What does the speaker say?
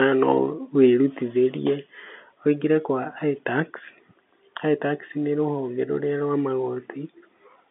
no wĩrutithĩrie. Ũingĩre kwa itax, itax nĩ rũhonge rũrĩa rwa magoti,